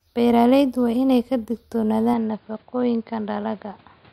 Beeralayda waa in ay ka digtoonaadaan nafaqooyinka dalagga.